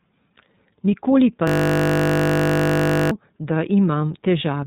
Nikoli pa da imam težave.